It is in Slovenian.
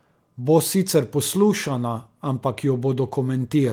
Bo sicer poslušana, ampak jo bodo komentirali.